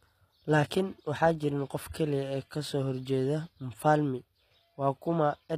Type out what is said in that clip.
Laakin waxaa jirin qof kaliya oo ka soo horjeeda Mfalmi waa kuma: